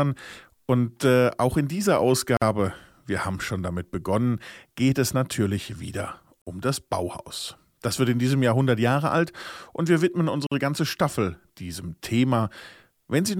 Und äh, auch in dieser Ausgabe, wir haben schon damit begonnen, geht es natürlich wieder um das Bauhaus. Das wird in diesem Jahr 100 Jahre alt und wir widmen unsere ganze Staffel diesem Thema. Wenn Sie